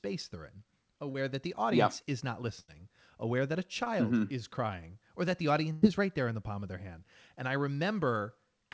space they're in aware that the audience yeah. is not listening, aware that a child mm-hmm. is crying, or that the audience is right there in the palm of their hand. And I remember